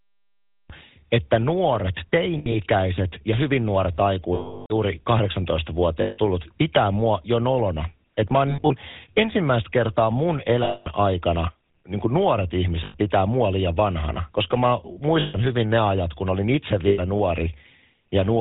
että nuoret, teini-ikäiset ja hyvin nuoret aikuiset, juuri 18-vuotiaaksi tullut, pitää mua jo nolona. Että mä oon niin kun ensimmäistä kertaa mun elämän aikana niin kuin nuoret ihmiset pitää mua liian vanhana, koska mä muistan hyvin ne ajat, kun olin itse vielä nuori – ja